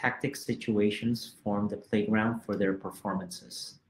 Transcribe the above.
hectic situations form the playground for their performances.